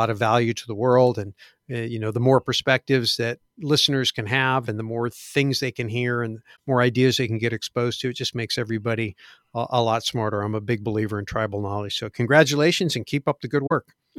of value to the world. And uh, you know, the more perspectives that listeners can have, and the more things they can hear, and more ideas they can get exposed to, it just makes everybody a, a lot smarter. I'm a big believer in tribal knowledge. So congratulations, and keep up the good work.